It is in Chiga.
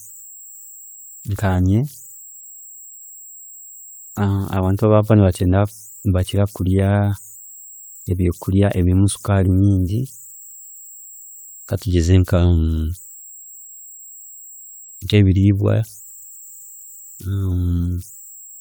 Nkanye, abantu abari kukira kuba nibakira nibakira ebyokurya ebirimu sukaari nyingi katugeze nka nk'ebiriibwa